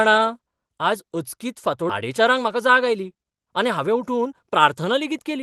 जाणा, आज अचकीत फांतोड़ेर साडेचारांक म्हाका जाग आयली, आनी हावें उठून प्रार्थना लेगीत केली.